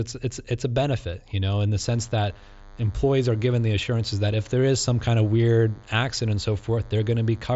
It's it's it's a benefit, you know, in the sense that employees are given the assurances that if there is some kind of weird accident and so forth, they're going to be